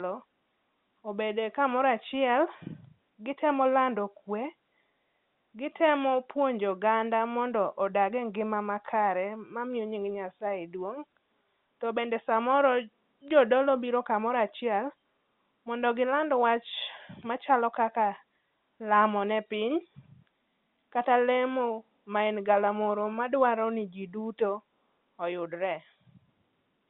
obed kamoro achiel. Gitemo lando kwe, gitemo puonjo oganda mondo odage ngima makare mamiyo nying Nyasaye duong'. To bende samoro jodolo biro kamoro achiel mondo giland wach machalo kaka lamo ne piny, kata lemo maen galamoro madwaro ni ji duto oyudre.